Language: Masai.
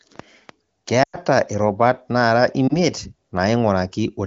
Keeta irubat naara imiet naing'uraki